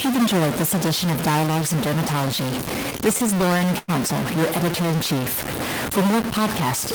you've enjoyed this edition of Dialogues in Dermatology. This is Lauren Council, your editor in chief. For more podcasts,